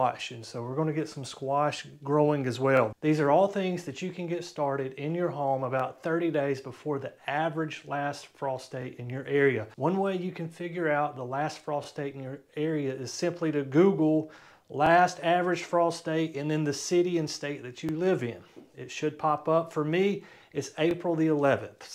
And so we're gonna get some squash growing as well. These are all things that you can get started in your home about 30 days before the average last frost date in your area. One way you can figure out the last frost date in your area is simply to Google last average frost date, and then the city and state that you live in. It should pop up. For me, it's April the 11th.